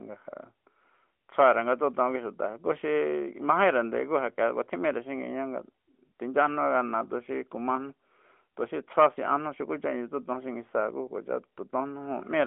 nga ja tsjuare nga tsuton kui xuta ku xi majére ku ja k'ia kua tjim'íre xinguiña nga tinchyajnu gana tuxi kujnu tuxi tsjua si'ajnu xukucha inchya tsuton xinguisáa ku kuacha tutonjnu jún míre